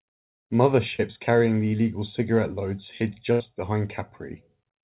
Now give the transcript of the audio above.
Mother ships carrying the illegal cigarette loads hid just behind Capri.